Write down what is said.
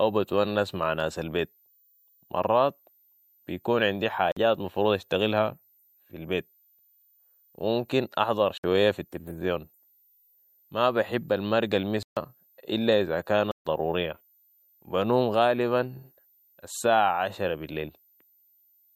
او بتونس مع ناس البيتز مرات بكون عندي حاجات مفروض اشتغلها في البيت و ممكن احضر شوية في التلفزيون. ما بحب المرقة المساء الا اذا كانت ضرورية. بنوم غالبا الساعة عشرة بالليل.